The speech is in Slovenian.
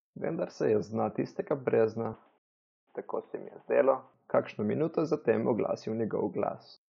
Vendar se je z dna tistega brezna, tako se mi je zdelo, kakšno minuto za tem oglasil njegov glas.